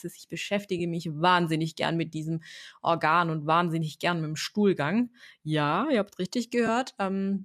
Ich beschäftige mich wahnsinnig gern mit diesem Organ und wahnsinnig gern mit dem Stuhlgang. Ja, ihr habt richtig gehört. Ähm,